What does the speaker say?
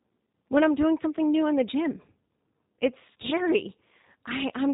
when I'm doing something new in the gym, it's scary. I, I'm